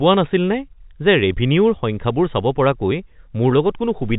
পোৱা নাছিলনে যে ৰেভিনিউৰ সংখ্যাবোৰ চাব পৰাকৈ মোৰ লগত কোনো